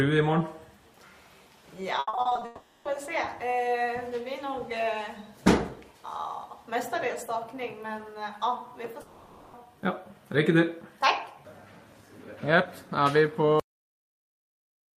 du i morgen? Ja, vel se. Eh, det blir nok eh, ja, mestadels stakning, men eh, ja, vi får Ja, lykke til. Takk. Jepp, er vi på, for